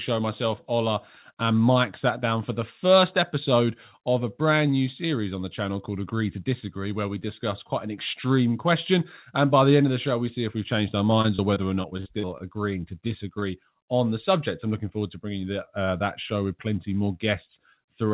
show. Myself, Ola, and Mike sat down for the first episode of a brand new series on the channel called Agree to Disagree, where we discuss quite an extreme question. And by the end of the show, we see if we've changed our minds or whether or not we're still agreeing to disagree on the subject. I'm looking forward to bringing you the, uh, that show with plenty more guests